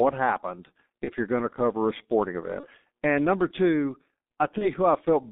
what happened if you're going to cover a sporting event. And number two. I tell who I felt